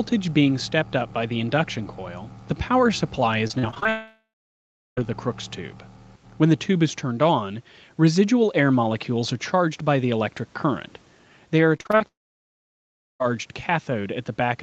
voltage being stepped up by the induction coil, the power supply is now high the Crookes tube. When the tube is turned on, residual air molecules are charged by the electric current they are attracted charged cathode at the back